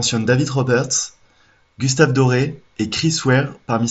mentionne David Roberts, Gustave Doré et Chris Ware parmi ses